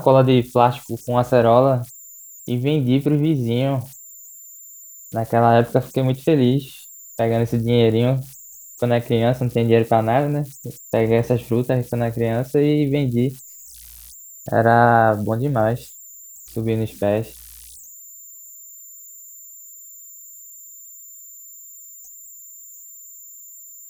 sacola de plástico com acerola e vendi para o vizinho. Naquela época, eu fiquei muito feliz pegando esse dinheirinho. Quando é criança, não tem dinheiro para nada, né? Peguei essas frutas quando é criança e vendi. Era bom demais, subir nos pés.